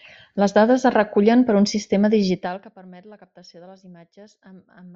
Les dades es recullen per un sistema digital que permet la captació de les imatges, amb